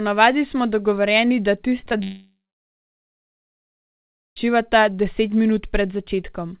Ponavadi smo dogovorjeni, da tista počivata, deset minut pred začetkom.